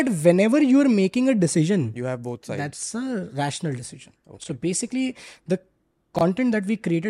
whenever you are making a decision you have both sides that's a rational decision okay. so basically the content that we created